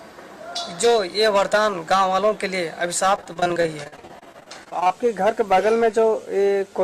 है जो ये वरदान गांव वालों के लिए अभिशाप्त बन गई है तो आपके घर के बगल में जो ये